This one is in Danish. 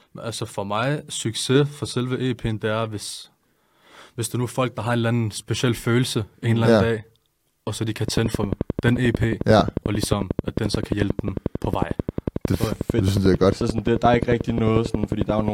Altså for mig, succes for selve EP'en, det er, hvis, hvis der nu er folk, der har en eller anden speciel følelse en eller anden yeah. dag, og så de kan tænde for den EP, yeah. og ligesom, at den så kan hjælpe dem på vej. Det, okay. fedt. det synes jeg er godt. Så sådan, det, der er ikke rigtig noget, sådan, fordi der er jo nogen,